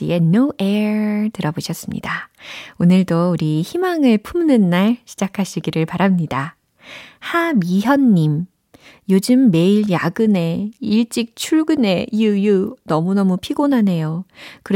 No Air 들어보셨습니다. 오늘도 우리 희망을 품는 날 시작하시기를 바랍니다. 하미현님, 요즘 매일 야근에, 일찍 출근에, 유유, 너무너무 피곤하네요.